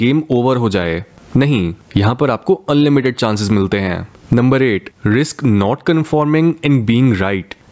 game over हो जाए नहीं यहाँ पर आपको अनलिमिटेड चांसेस मिलते हैं number eight risk not conforming in being right